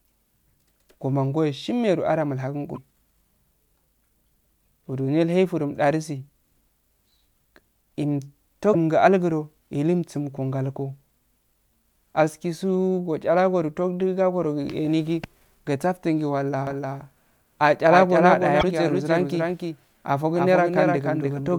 Gomangoyo shimedoh are mulhakun kimeh niro effudo umdadisi imtamsugu algudoh ilumgikul ngalkoh asisu gosharago tawdugakoro giehni gigufttasun gi wallah asharagogi anadahe aluse aro surangi afokun naira kamm duggum duggum towsi